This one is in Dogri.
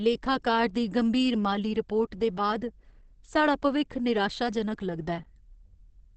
लेखाकार दी गंभीर माली रिपोर्ट दे बाद साढ़ा भविक्ख निराशाजनक लगदा ऐ।